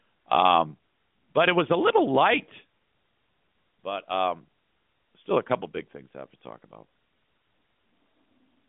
um, but it was a little light. But um, still, a couple big things I have to talk about.